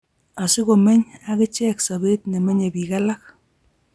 Asikomeny akichek sobet nemenye bik alak